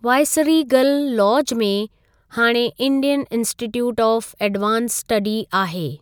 Viceregal lodge में हाणे Indian institute of advanced study आहे।